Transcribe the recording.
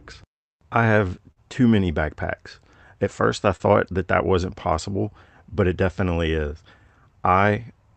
I have too many backpacks. At first, I thought that that wasn't possible, but it definitely is. I